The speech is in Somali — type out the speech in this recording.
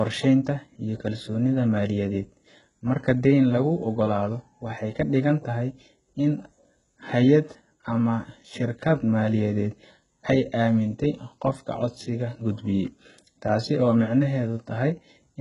qorsheynta, iyo kalsoonida maaliyadeed. Marka deyn lagu oggolaado, waxay ka dhigan tahay in hay’ad ama shirkad maaliyadeed ay aamintay qofka codsiga gudbiyey taas oo micnaheedu yahay